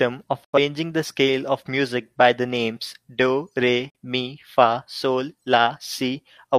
of arranging the scale of music by the names do, re, mi, fa, sol, la, si a